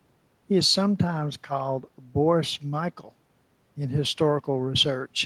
He is sometimes called Boris-Michael in historical research.